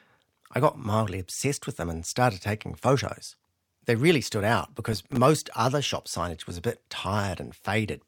I got mildly obsessed with them and started taking photos. They really stood out because most other shop signage was a bit tired and faded,